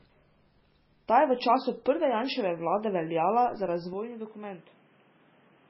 Ta je v času prve Janševe vlade veljala za razvojni dokument.